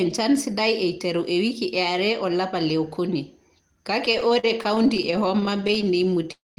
enchan sidai eiteru ewiki eare olapa le okuni, kake ore kaunti e Homabay neimutie